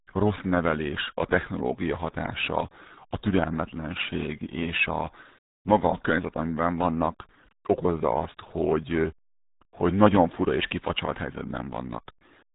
rossz nevelés, a technológia hatása, a türelmetlenség és a maga a környezet, amiben vannak, okozza azt, hogy, hogy nagyon fura és kifacsart helyzetben vannak.